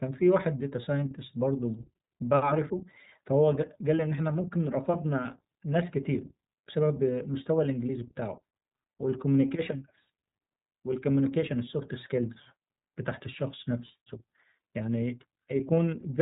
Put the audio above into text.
كان في واحد داتا ساينتست برضه بعرفه فهو ج- قال لي ان احنا ممكن رفضنا ناس كتير بسبب مستوى الانجليزي بتاعه والكوميونيكيشن والكوميونيكيشن السوفت سكيلز بتاعت الشخص نفسه يعني يكون